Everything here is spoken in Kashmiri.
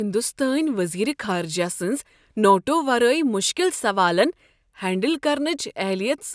ہندوستٲنۍ وزیٖر خارجہ سنٛز نوٹو ورٲے مشکل سوالن ہینڈل کرنچ اہلیت